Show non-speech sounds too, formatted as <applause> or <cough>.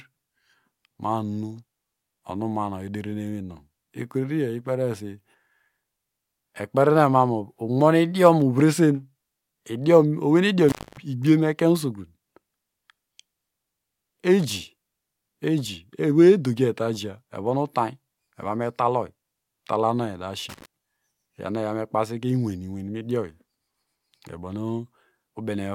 mamu onuma oyideren inwinow ekureri eyi kperose <hesitation> ekperno yimamu umonidiom vresen, idiom owey nu idim igbyenmekeny usokun <hesitation> eji eji ewey edokioy evajia ero nu utany evamettalayi etalanoyi evra shie eyanow ekpasike inwen inwen midioyi oyo ubonu ubeneyo